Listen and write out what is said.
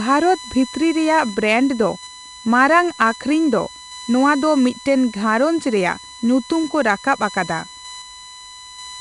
ᱵᱷᱟᱨᱚᱛ ᱵᱷᱤᱛᱨᱤ ᱨᱮᱭᱟᱜ ᱵᱨᱮᱱᱰ ᱫᱚ ᱢᱟᱨᱟᱝ ᱟᱹᱠᱷᱨᱤᱧ ᱫᱚ ᱱᱚᱣᱟ ᱫᱚ ᱢᱤᱫᱴᱟᱝ ᱜᱷᱟᱸᱨᱚᱧᱡᱽ ᱨᱮᱭᱟᱜ ᱧᱩᱛᱩᱢ ᱠᱚ ᱨᱟᱠᱟᱵ ᱟᱠᱟᱫᱟ ᱾